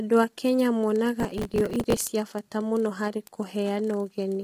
Andũ a Kenya monaga irio irĩ cia bata mũno harĩ kũheana ũgeni.